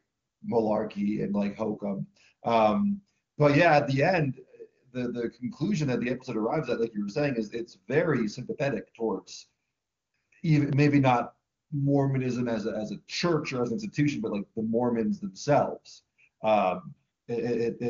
malarkey and like hokum. Um, but yeah, at the end, the the conclusion that the episode arrives at, like you were saying, is it's very sympathetic towards even maybe not Mormonism as a, as a church or as an institution, but like the Mormons themselves. Um, it, it, it,